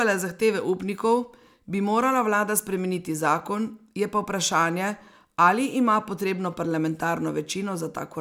zahteve upnikov, bi morala vlada spremeniti zakon, je pa vprašanje, ali ima potrebno parlamentarno večino za ta